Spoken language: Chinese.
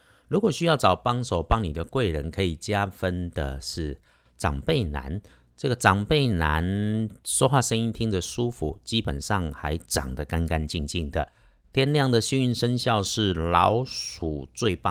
如果需要找帮手帮你的贵人，可以加分的是长辈男。这个长辈男说话声音听着舒服，基本上还长得干干净净的。天亮的幸运生肖是老鼠，最棒